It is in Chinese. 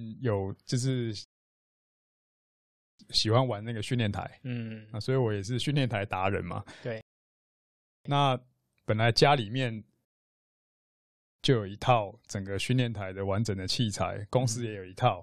有，就是喜欢玩那个训练台，嗯，所以我也是训练台达人嘛。对，那本来家里面。就有一套整个训练台的完整的器材，公司也有一套，